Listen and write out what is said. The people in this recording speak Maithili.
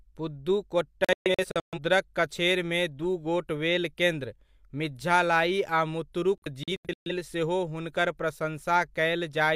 पुदुकोट्टइमे समुद्रक कछेरमे दू गोट वेल केन्द्र, मिझालाइ आ मुत्तुरुक जीत लेल सेहो हुनकर प्रशंसा कयल जाइत